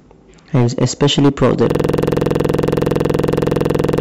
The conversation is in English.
I am especially proud that